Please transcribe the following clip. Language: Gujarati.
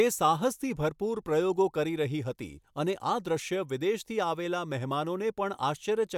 સાહસથી ભરપૂર પ્રયોગો કરી રહી હતી અને આ દૃશ્ય વિદેશથી આવેલા મહેમાનોને પણ આશ્ચર્યચકિત